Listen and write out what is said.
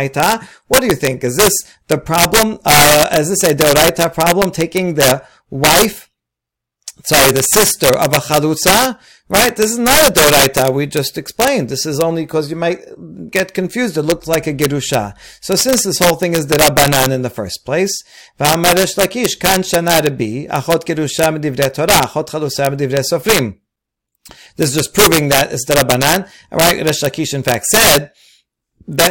you think? Is this the problem? Uh, is this a deoraita problem? Taking the wife, sorry, the sister of a chadusa. Right? This is not a Doraita we just explained. This is only because you might get confused. It looks like a Gerusha. So since this whole thing is Dirabanan in the first place, V'amar Resh Lakish, Kan Shana Rabbi, Achot Gerusha Medivre Torah, Achot Chalusa Medivre Sofrim. This is just proving that it's Dirabanan. Right? Resh Lakish in fact said that